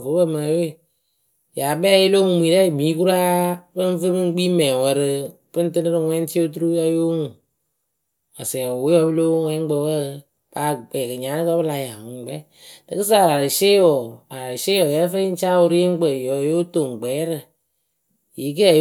vwepǝ mɨ ǝywe ŋyɨ akpɛɛye lo omumuŋyɨrɛ yɨ kpii kʊraa pɨ ŋ fɨ pɨŋ kii mɛŋwǝ rɨ pɨ ŋ tɨnɨ rɨ pwɛŋtiʊ oturu ya yóo ŋuŋ. Asɛ ŋ wɨ we wǝ́ pɨ lóo pwo wɛŋkpǝ wǝǝ. Paa gb ɛɛ kɨnyaanɨkǝ wǝ́ pɨ la yaa wɨ ŋkpɛ. Rɨkɨsa ararɨsieyǝ wɔɔ, ararɨsieyǝ wǝ́ yǝ́ǝ fɨ yɨ ŋ caa wɨrieŋkpǝ, ŋyɨ wǝ́ yóo toŋ gbɛɛrǝ ŋyɨ ke wǝ́